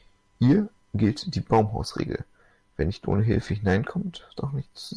Hier gilt die Baumhausregel: Wer nicht ohne Hilfe hineinkommt, hat auch nichts zu